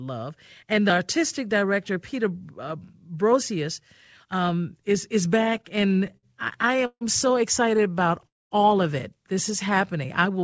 love. And the artistic director, Peter uh, Brosius, um, is is back, and I, I, am so excited about all of it. This is happening. I will